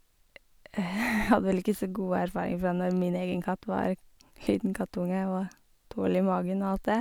Hadde vel ikke så gode erfaring fra når min egen katt var liten kattunge og dårlig i magen og alt det.